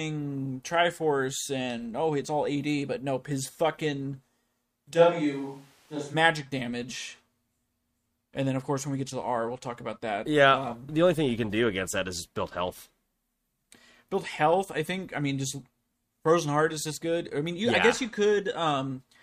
building Triforce, and oh, it's all AD, but nope, his fucking W does magic damage. And then, of course, when we get to the R, we'll talk about that. Yeah, um, the only thing you can do against that is build health. Build health, I think. I mean, just Frozen Heart is just good. I mean, you, yeah. I guess you could. um